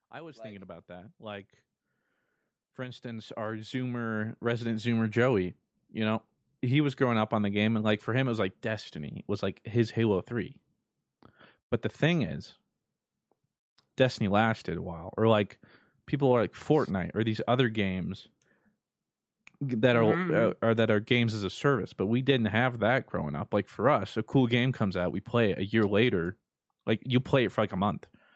I was like, thinking about that. Like, for instance, our Zoomer resident Zoomer Joey, you know, he was growing up on the game, and like for him, it was like Destiny it was like his Halo Three. But the thing is, Destiny lasted a while, or like people are like Fortnite or these other games that are, mm. are, uh, are that are games as a service, but we didn't have that growing up. Like for us, a cool game comes out, we play it a year later, like you play it for like a month,